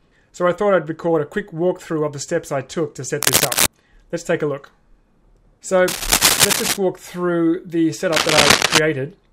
so I thought I'd record a quick walkthrough of the steps I took to set this up. Let's take a look. So let's just walk through the setup that I've created.